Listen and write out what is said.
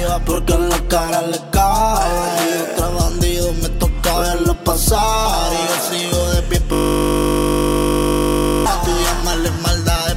arriba porque en la cara le cae. Y otro bandido me toca verlo pasar. Y yo sigo de pie porque Tú llamarle maldades,